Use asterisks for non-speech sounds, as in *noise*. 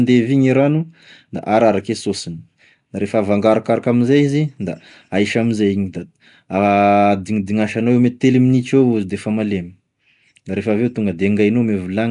mandevy igny e rano, da araraky e saosiny, rehefa avy angarikarika amzay izy da ahisy amzay igny, da *hesitation* dignidigniasagnao eo ame telo minitra eo izy d'efa malemy da refa aveo tonga de ingainao ame vilagny